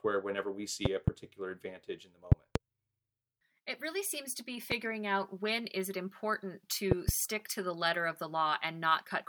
whenever we see a particular advantage in the moment. It really seems to be figuring out when is it important to stick to the letter of the law and not cut